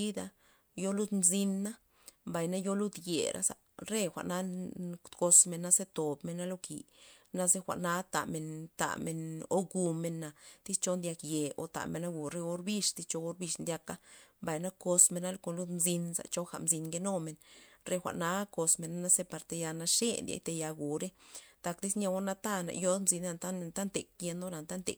yo lud mzina, mbay yo lud yera re jwa'na kozmena ze tobmena mena lo ki' naze jwa'na tamen- tamen o jwu'men tyx cho ndyak ye tamena gumena bix cho re orbix nchaka na mbayna kozmena kon lud mzin choga mzin nkenumen re jwa'na kozmen naze par tayal naxe ndiey tayal jwu'rey tyz nyeo ta na yod mzina anta ntek yenor anta ntey